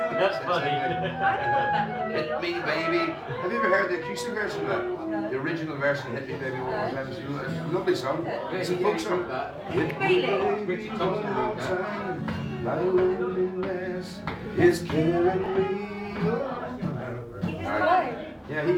That's funny. Hit Me Baby. Have you ever heard the acoustic version of that? The original version, Hit Me Baby One More Time. It's a lovely song. It's a folk song. Hit Me Baby One More Time. My loneliness is killing me. Keep yeah, he,